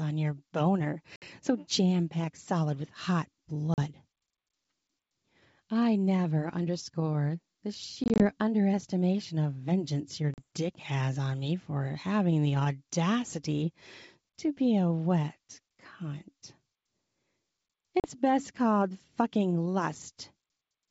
on your boner, so jam packed solid with hot blood. I never underscore the sheer underestimation of vengeance your dick has on me for having the audacity to be a wet, cunt. It's best called fucking lust,